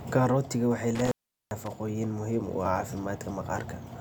Karootiga waxay nafaqooyin muhiim ah oo caafimaadka maqaarka.